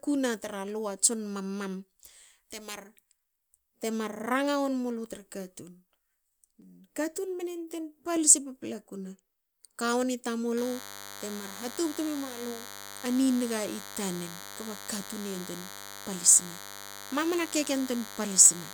nu tra lu a tsun mam mam te mar, te mar ranga won mulu tra katun. Katun mne yantuein palis papla ku mne ne ka woni tamulu ta mar hatubtu memalu a ninga i tanen kba katun e yantuein palisne, mamana ka yantuein palisne